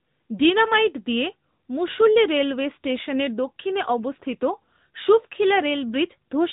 dynamite দিয়ে Mushulli railway স্টেশনের দক্ষিণে অবস্থিত শুভখিলা রেলব্রিজ ধ্বসিয়ে